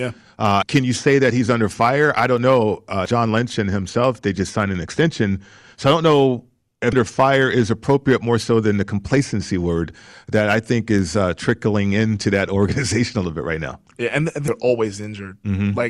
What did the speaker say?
Yeah. Uh, can you say that he's under fire? I don't know. Uh, John Lynch and himself, they just signed an extension. So I don't know if under fire is appropriate more so than the complacency word that I think is uh, trickling into that organization a little bit right now. Yeah, and it they're always injured. Mm-hmm. Like